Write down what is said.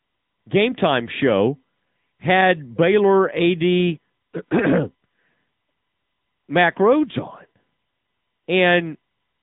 game time show had Baylor AD Mack Rhoades on. And